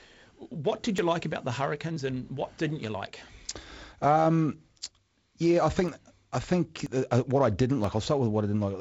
what did you like about the Hurricanes and what didn't you like? Um, yeah, I think. I think uh, uh, what I didn't like, I'll start with what I didn't like.